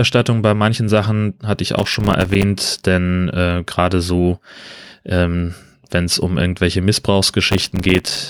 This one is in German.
Bei manchen Sachen hatte ich auch schon mal erwähnt, denn äh, gerade so, ähm, wenn es um irgendwelche Missbrauchsgeschichten geht,